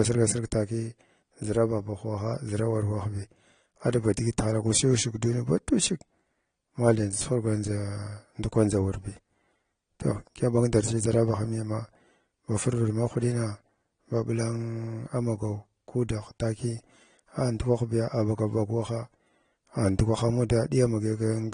sirga sirg takiy zrabaha waha zra war wahbi aɗba digi tgharushit ushing duniya ba tuushigk matai ndʒu chuhrgan ndʒa ndukwandʒa wurbi təh kiyəmɓaga ndarchi zarhaba miyama ba firvid mahrodina ba blan an amagaw kudagh takiy a ndukwahbiya a ɓagar ɓag waha adnukwah waha amuda aɗiga magaw